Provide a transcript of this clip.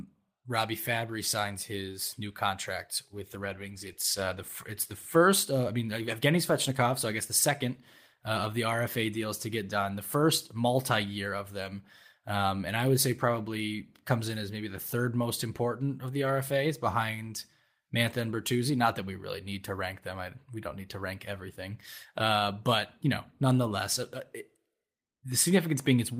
Robby Fabbri signs his new contract with the Red Wings. It's uh, the it's the first. Uh, I mean, Evgeny Svechnikov, so I guess the second uh, of the RFA deals to get done. The first multi year of them. Um, and I would say probably comes in as maybe the third most important of the RFAs behind Mantha and Bertuzzi. Not that we really need to rank them. I, we don't need to rank everything. Uh, but, you know, nonetheless, uh, uh it, the significance being it's